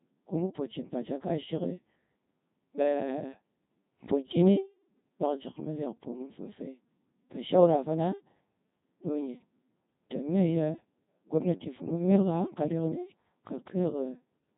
ko mwa pò cɨn pacaka shɨk, ɓe mpòkini, ɓe kɨ jɨ kɨ met lepo mùn sosey. Ɓe shawra fana ɗo nyɨ teni, meye gomnati funu meyer kɨ hankali kɨni kake kɨ